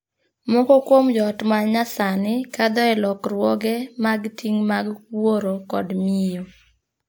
Moko kuom joot ma nya sani kadho e lokruoge mag ting' mag wuoro kod miyo.